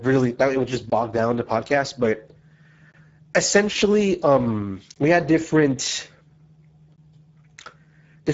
really that it would just bog down the podcast, but essentially um we had different